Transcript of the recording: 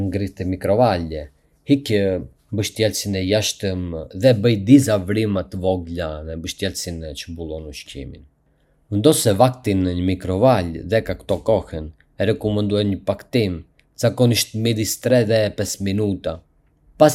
ngrirë në mikrovalë, hiq mbështjellësin e jashtëm dhe bëj disa vrima të vogla në mbështjellësin që mbulon ushqimin. Vendose vaktin në mikrovalë dhe cakto kohën e rekomanduar në paketim, zakonisht midis tre dhe pes minuta. Pasi